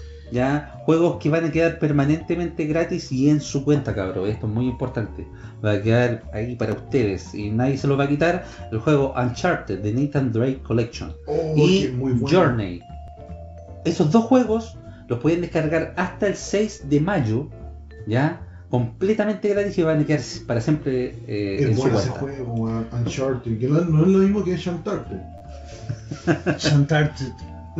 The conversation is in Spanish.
ya, juegos que van a quedar permanentemente gratis y en su cuenta, cabrón. Esto es muy importante va a quedar ahí para ustedes y nadie se lo va a quitar, el juego Uncharted de Nathan Drake Collection oh, y Journey. Esos dos juegos los pueden descargar hasta el 6 de mayo, ¿ya? Completamente gratis y van a quedar para siempre eh, en ese juego, Uncharted, no es lo mismo que Uncharted. Uncharted.